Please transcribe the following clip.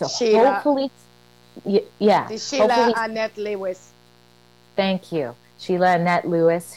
Sheila. hopefully, yeah, the Sheila hopefully, Annette Lewis. Thank you, Sheila Annette Lewis,